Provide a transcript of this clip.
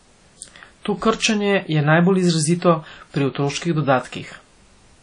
To krčenje je najbolj izrazito pri otroških dodatkih.